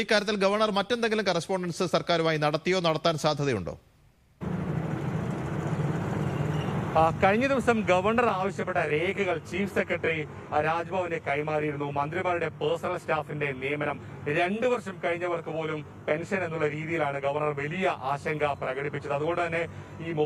ഈ കാര്യത്തിൽ ഗവർണർ മറ്റെന്തെങ്കിലും കറസ്പോണ്ടൻസ് സർക്കാരുമായി നടത്തിയോ നടത്താൻ സാധ്യതയുണ്ടോ കഴിഞ്ഞ ദിവസം ഗവർണർ ആവശ്യപ്പെട്ട രേഖകൾ ചീഫ് സെക്രട്ടറി രാജ്ഭവന് കൈമാറിയിരുന്നു മന്ത്രിമാരുടെ പേഴ്സണൽ സ്റ്റാഫിന്റെ നിയമനം രണ്ടു വർഷം കഴിഞ്ഞവർക്ക് പോലും പെൻഷൻ എന്നുള്ള രീതിയിലാണ് ഗവർണർ വലിയ ആശങ്ക പ്രകടിപ്പിച്ചത് അതുകൊണ്ട് തന്നെ ഈ